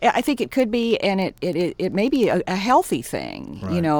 i think it could be and it it, it, may be a, a healthy thing right. you know